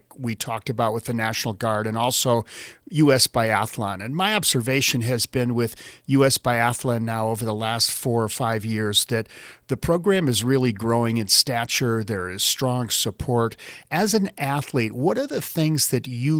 we talked about with the National Guard and also U.S. Biathlon. And my observation has been with U.S. Biathlon now over the last four or five years that the program is really growing in stature. There is strong support. As an athlete, what are the things that you